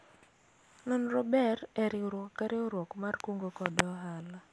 nonro ber e riwruok ka riwruok mar kungo kod hola